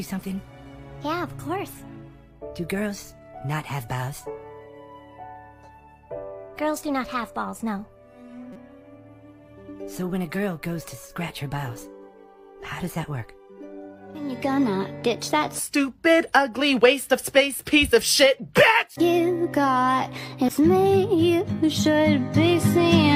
something? Yeah, of course. Do girls not have balls? Girls do not have balls, no. So when a girl goes to scratch her balls, how does that work? You gonna ditch that stupid, ugly waste of space piece of shit, bitch! You got, it's me, you should be seeing.